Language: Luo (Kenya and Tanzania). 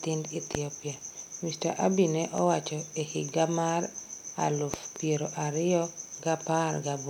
nyithind Ethiopia," Mr. Abiy ne owacho e higa mar aluf piero ariyo giapar